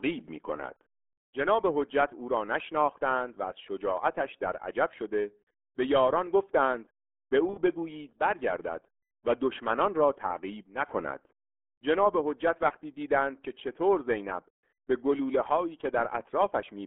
تعقیب می کند. جناب حجت او را نشناختند و از شجاعتش در عجب شده به یاران گفتند به او بگویید برگردد و دشمنان را تعقیب نکند. جناب حجت وقتی دیدند که چطور زینب به گلوله هایی که در اطرافش